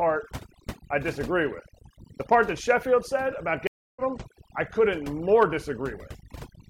part I disagree with. The part that Sheffield said about getting him, I couldn't more disagree with.